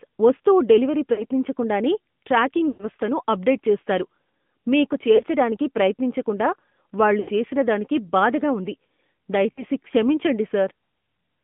వస్తువు డెలివరీ ప్రయత్నించకుండానే ట్రాకింగ్ వ్యవస్థను అప్డేట్ చేస్తారు. మీకు చేర్చడానికి ప్రయత్నించకుండా వాళ్ళు చేసినదానికి బాధగా ఉంది, దయచేసి క్షమించండి, సర్.